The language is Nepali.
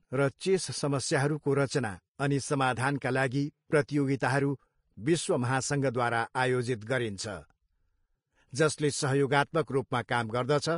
र चेस समस्याहरूको रचना अनि समाधानका लागि प्रतियोगिताहरू विश्व महासङ्घद्वारा आयोजित गरिन्छ, जसले सहयोगात्मक रूपमा काम गर्दछ,